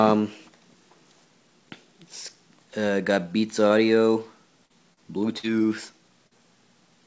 Um, uh, got Beats Audio, Bluetooth,